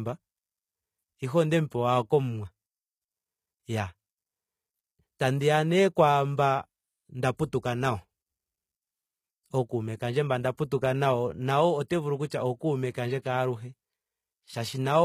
ihe ondemuu pewa ashike komuwa. Iyaa. Tandiya nee kwaamba nda putuka nayo. ookume kandje mba nda putuka nayo. nayo ote vulu okutya ookuume kandje kaaluhe shaashi nayo